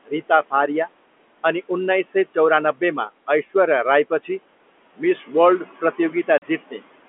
रिता फारिया अनि उन्नाइस सय चौरानब्बेमा ऐश्वर्या राईपछि मिस वर्ल्ड प्रतियोगिता जित्ने